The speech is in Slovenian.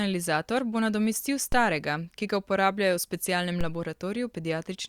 analizator bo nadomestil starega, ki ga uporabljajo v specialnem laboratoriju pediatrične